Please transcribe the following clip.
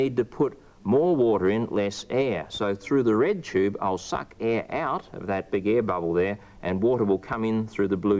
need to put more water in, less air. So through the red tube, I'll suck air out of that big air bubble there, and water will come in through the blue